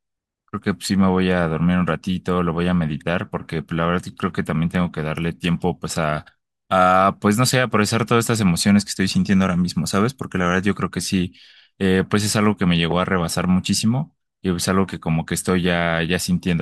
Creo que sí me voy a dormir un ratito, lo voy a meditar, porque pues, la verdad que creo que también tengo que darle tiempo, pues, a, a, pues, no sé, a procesar todas estas emociones que estoy sintiendo ahora mismo, ¿sabes? Porque la verdad yo creo que sí, eh, pues es algo que me llegó a rebasar muchísimo y es algo que como que estoy ya, ya sintiendo,